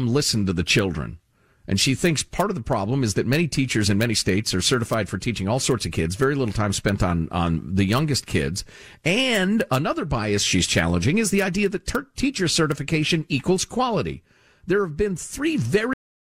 listen to the children. And she thinks part of the problem is that many teachers in many states are certified for teaching all sorts of kids, very little time spent on, on the youngest kids. And another bias she's challenging is the idea that ter- teacher certification equals quality. There have been three very